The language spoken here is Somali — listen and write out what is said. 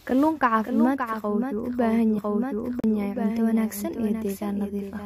Kalluunka caafimaadka qaba wuxuu u baahan yahay cunto wanaagsan iyo deegaan nadiif ah.